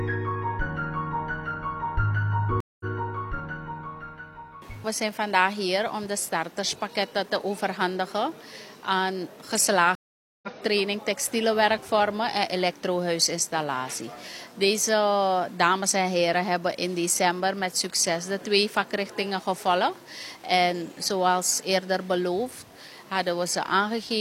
We zijn vandaag hier om de starterspakketten te overhandigen aan geslaagden vaktraining textiele werkvormen en elektrohuisinstallatie. Deze dames en heren hebben in december met succes de twee vakrichtingen gevolgd. En zoals eerder beloofd hadden we ze aangegeven